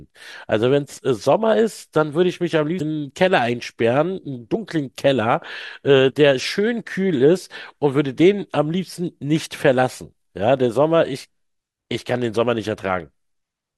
Also wenn es äh, Sommer ist, dann würde ich mich am einen Keller einsperren, einen dunklen Keller, äh, der schön kühl ist und würde den am liebsten nicht verlassen. Ja, der Sommer, ich, ich kann den Sommer nicht ertragen.